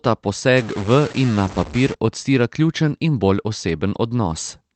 ta poseg v in na papir odstira ključen in bolj oseben odnos.